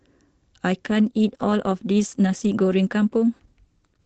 I can't eat all of this Nasi Goreng Kampung